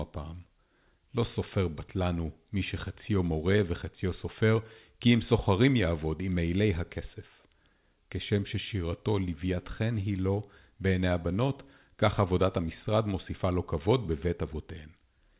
הפעם. לא סופר בטלנו, מי שחציו מורה וחציו סופר, כי אם סוחרים יעבוד עם מעילי הכסף. כשם ששירתו לוויית חן היא לו בעיני הבנות, כך עבודת המשרד מוסיפה לו כבוד בבית אבותיהן.